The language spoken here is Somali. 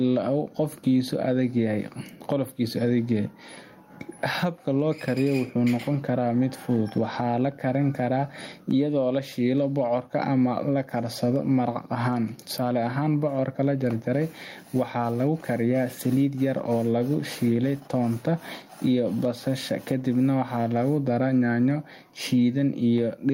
qolofkiisu adag yahay. Habka loo kariyo wuxuu noqon karaa mid fudud. Waxaa la karin karaa iyadoo la shiilo bocorka ama la karsado maraq ahaan. Tusaale ahaan, bocorka la jarjaray waxaa lagu kariyaa saliid yar oo lagu shiilay toonta iyo basasha, kadibna lagu daro yaanyo shiidan iyo